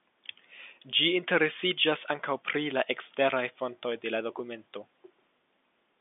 Ĝi interesiĝas ankaŭ pri la eksteraj fontoj de la dokumento.